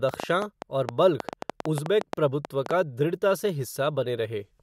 Badakhshan और Balkh Uzbek प्रभुत्व का दृढ़ता से हिस्सा बने रहे।